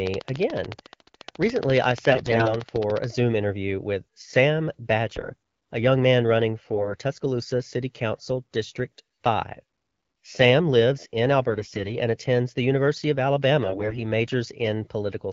me again. Recently, I sat down for a Zoom interview with Sam Badger, a young man running for Tuscaloosa City Council District 5. Sam lives in Alberta City and attends the University of Alabama, where he majors in political